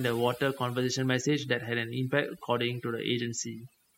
that the water conservation message has had an impact according to the agency